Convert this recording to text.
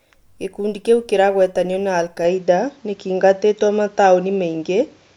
gĩkundi kĩu kĩragwetanio na alkaida nĩkĩingatĩtwo mataũninĩ maingĩ